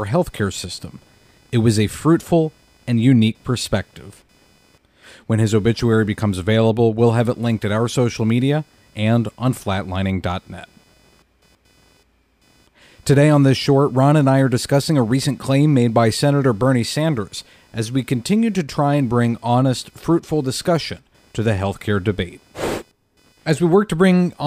healthcare system. It was a fruitful and unique perspective. When his obituary becomes available, we'll have it linked at our social media and on flatlining.net. Today on this short, Ron and I are discussing a recent claim made by Senator Bernie Sanders as we continue to try and bring honest, fruitful discussion to the healthcare debate. As we work to bring